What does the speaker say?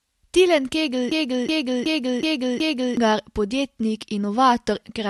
Tilen Kegl marketingar, podjetnik, inovator,